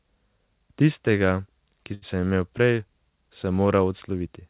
Tistega, ki sem imel prej, sem moral odsloviti.